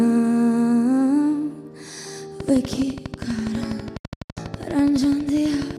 karam Veki karam Ranjan